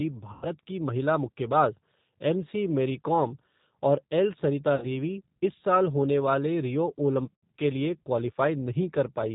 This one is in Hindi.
भारत की महिला मुक्केबाज़, एमसी मेरी कॉम, और एल सरिता देवी, इस साल होने वाले रियो ओलंपिक के लिए क्वालिफ़ाई नहीं कर पाई